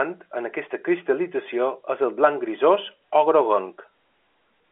en aquesta cristal·lització és el blanc grisós o groguenc.